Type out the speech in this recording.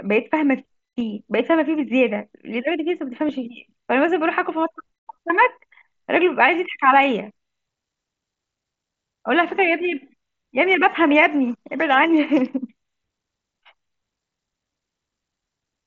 بقيت فاهمه فيه بقيت فاهمه فيه بزياده لدرجه ان انت ما بتفهمش فيه فانا مثلا بروح اكل في مطعم سمك الراجل بيبقى عايز يضحك عليا اقول له على فكره يا ابني يا ابني انا بفهم يا ابني ابعد عني